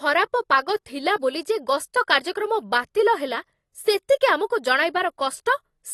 ଖରାପ ପାଗ ଥିଲା ବୋଲି ଯେ ଗସ୍ତ କାର୍ଯ୍ୟକ୍ରମ ବାତିଲ ହେଲା, ସେତିକି ଆମକୁ ଜଣାଇବାର କଷ୍ଟ